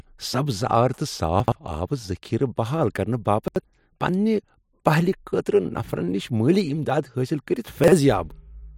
سبزار تہٕ صاف آبہٕ ذخیرٕ بحال کرنہٕ باپتھ پنٛنہ پہلہِ خٲطرٕ نفرن نش مٲلی امداد حٲصل کرتھ فیضیاب ۔